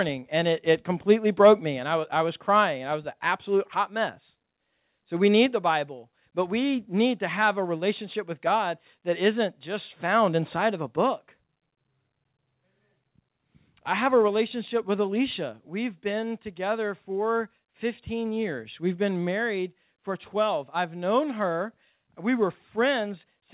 morning and it, it completely broke me and I was, I was crying and I was an absolute hot mess. So we need the Bible, but we need to have a relationship with God that isn't just found inside of a book. I have a relationship with Alicia. We've been together for 15 years, we've been married for 12. I've known her. We were friends since